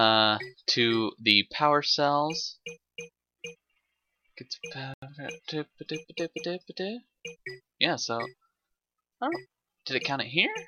uh, to the power cells. Yeah, so I don't did it count it here?